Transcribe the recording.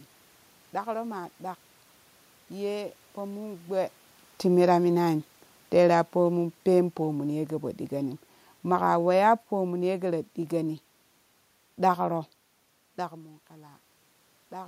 dakro ma dan ye to min gbee ti mera minam tera pomun pen pomun yege fo digonim maka weya pomun yege ra digoni